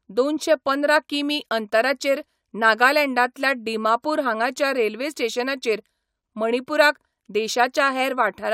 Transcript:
दोनशें पंदरा किमी अंतराचेर नागालँडांतल्या डिमापूर हांगाच्या रेल्वे स्टेशनाचेर मणिपूराक देशाच्या हेर